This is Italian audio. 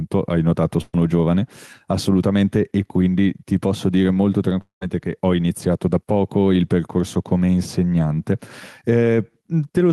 hai notato, sono giovane, assolutamente, e quindi ti posso dire molto tranquillamente che ho iniziato da poco il percorso come insegnante. Eh, te lo